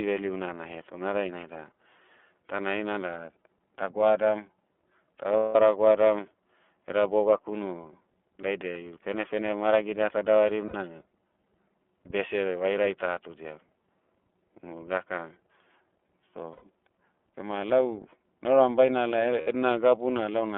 veliu'na na heto na dainai da, tana heina da, ta goadam, ta gaukara goadam, eda boga kunu daidiai penepene maragidia ta'davarim na, bese vairai ta hatodiam. Nu daka, o, bema lau nauram baina la eh- edena gabu na lau